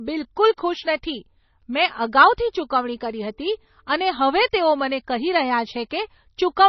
બિલકુલ ખુશ નથી. મેં અગાઉથી ચૂકવણી કરી હતી, અને હવે તેઓ મને કહી રહ્યા છે કે ચુકવણી